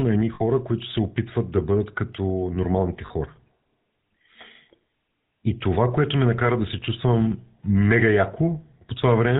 на едни хора, които се опитват да бъдат като нормалните хора. И това, което ме накара да се чувствам мега яко по това време,